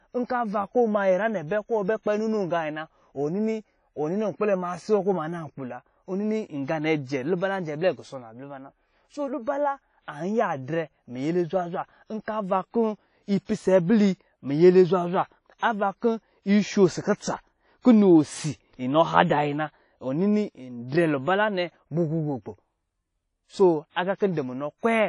nkava kɔ ma ra nɛ bɛ kɔ kpɛ nunɔ ganɛ na wɔ nini kpɛlɛ ma asi wɔ kpɛlɛ ma na nkpi lowa naa nɛ jɛ lubala ijɛblɛ gusɔ labli ba na lubala anyi ya drɛ zwazwa ava kɔ yipisɛ abli myyz ele zwazwa ava kɔ yi sho osi kutsa ku nɔ osi nɔ hada yi na ɔni ni yi drɛ lubala nɛ gbo gbo gbo gbo aga kɔ ndu mu nɔ kwɛ